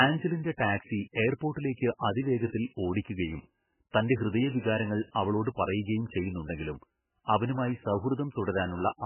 ആഞ്ചലിൻ്റെ taxi എയർപോർട്ടിലേക്ക് അതിവേഗത്തിൽ ഓടിക്കുകയും തൻ്റെ ഹൃദയവികാരങ്ങൾ അവളോട് പറയുകയും ചെയ്യുന്നുണ്ടെങ്കിലും അവനുമായി സൗഹൃദം തുടരാനുള്ള